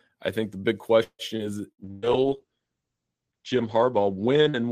I think the big question is will Jim Harbaugh win and